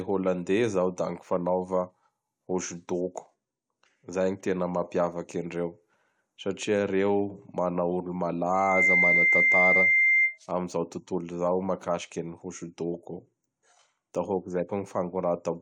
Hollandais zao da gn fananaova hosodoko. Zay gny tena mampiavaky andreo. Satria reo mana olo-malaza mana tatara am zao tontolo zao mahakasiky an hosodoko o. Da hôkizay koa gny fagnorata